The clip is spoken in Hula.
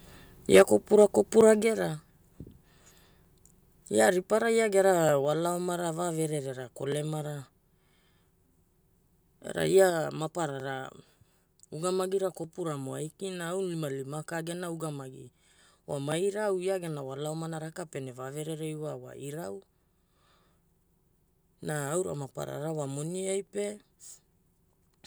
Ia kopura kopura gera. Ia ripara ia gera wala omara vavererera kolemara. Era ia maparara ugamagira kopuramo aikina aunilimalima ka gena ugamagi wa mairau, ia gena wala omana raka pene vaverere iwaa wa irau. Na aura maparara wa moniai pe,